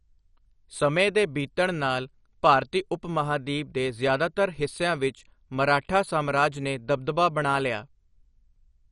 ਸਮੇਂ ਦੇ ਬੀਤਣ ਨਾਲ, ਭਾਰਤੀ ਉਪ ਮਹਾਂਦੀਪ ਦੇ ਜ਼ਿਆਦਾਤਰ ਹਿੱਸਿਆਂ ਵਿੱਚ ਮਰਾਠਾ ਸਾਮਰਾਜ ਨੇ ਦਬਦਬਾ ਬਣਾ ਲਿਆ।